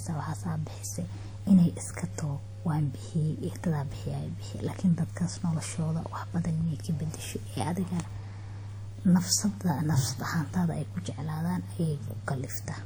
kale in ay is caawiyaan, waxayna sare u qaadaan kalsoonida shacabka ku qabaan madaxda. Isla markaana.